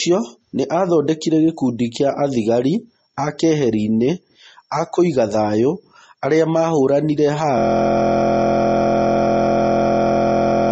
ũcio nĩ athondekire gĩkundi kĩa athigarĩ a keheri-nĩ akũiga thayũarĩa mahũranire haro